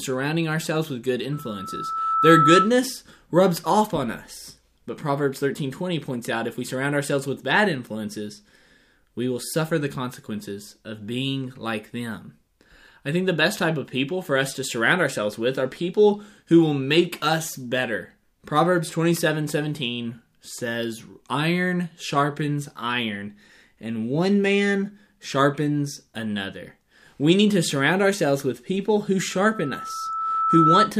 surrounding ourselves with good influences. Their goodness rubs off on us. But Proverbs 13:20 points out if we surround ourselves with bad influences, we will suffer the consequences of being like them. I think the best type of people for us to surround ourselves with are people who will make us better. Proverbs 27 17 says, Iron sharpens iron, and one man sharpens another. We need to surround ourselves with people who sharpen us, who want to